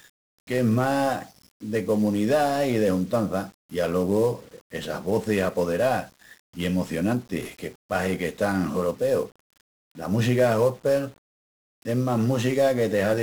que es más de comunidá i de juntança, i alogu essas vozis apoderás i emocionantis que pahi que están... horopeu. La música góspel es una música que te hazi